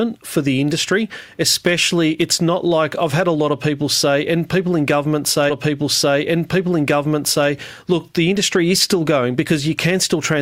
for the industry. Especially, it's not like I've had a lot of people say, and people in government say, look, the industry is still going because you can still